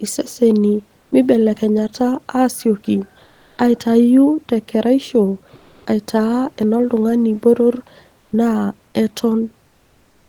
iseseni meibelekenyata asioki aitayu te keraisho aitaa enoltungani botor naa eton meyioloi